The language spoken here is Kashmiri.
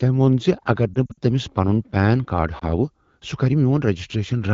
تمہِ ووٚن ز اگر نہٕ بہٕ تمِس پنٗن پین کارڈ ہاوٕ، سۄ کرِ میٚون رجسٹریشن